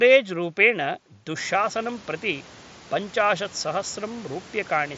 रूपेण दुःशासनं प्रति पञ्चाशत्सहस्रं रूप्यकाणि